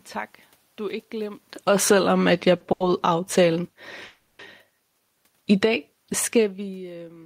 tak. Du er ikke glemt, og selvom at jeg brød aftalen. I dag skal vi øh,